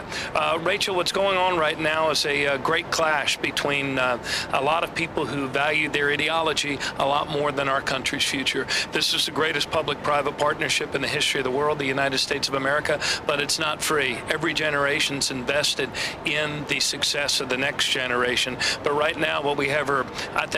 Uh, Rachel, what's going on right now is a, uh, great clash between uh, a lot of people who value their ideology a lot more than our country's future. This is the greatest public private partnership in the history of the world, the United States of America, but it's not free. Every generation's invested in the success of the next generation. But right now, what we have are, I